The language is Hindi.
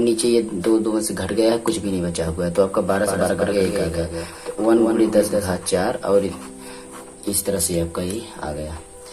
नीचे ये दो दो से घट गया है कुछ भी नहीं बचा हुआ है तो आपका बारह से बारह कट गया एक आ गया तो वन गुड़े दस घात चार और इस तरह से आपका ये आ गया